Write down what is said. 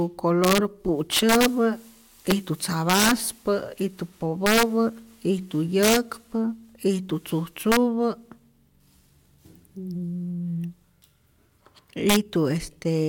color pu'tzyäpä', ijtu tzapaspä', ijtu popopä', ijtu yäkpa, ijtu tzujtzupä, yyy ijtu este